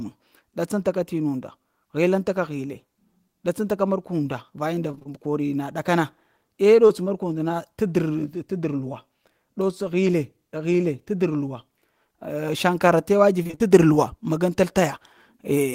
Ɗatsantaka ina unda hilaŋ taka hile, ɗatsantaka mar kwa unde vaye kori hana ɗakana eh ɗots hile-hile t'dr-luwa shankara t'e wa t've ta ɗr-luwa magantal taza eh